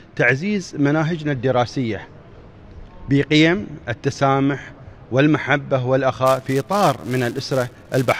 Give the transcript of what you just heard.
تعزيز مناهجنا الدراسية بقيم التسامح والمحبة والأخاء في إطار من الأسرة